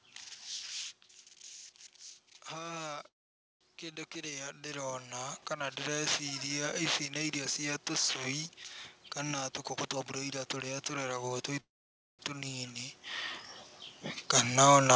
Haha kĩndũ kĩrĩa ndĩrona kana ndĩreciria, ici nĩ irio cia tũcui kana tũkũkũ twa broiler tũrĩa tũreragwo twĩ tũnini, kana o na